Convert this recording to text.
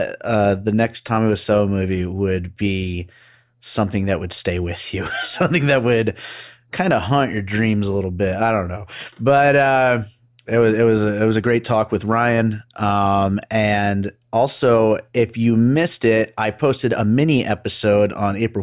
uh, the next Tommy Wiseau movie would be something that would stay with you, something that would kind of haunt your dreams a little bit? I don't know, but uh, it was it was a, it was a great talk with Ryan. Um, and also, if you missed it, I posted a mini episode on April